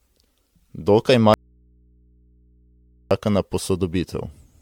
Dokaj čaka na posodobitev.